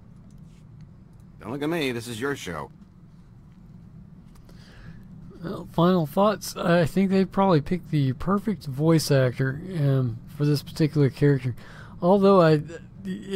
Don't look at me, this is your show. Well, final thoughts. I think they probably picked the perfect voice actor um, for this particular character. Although I, in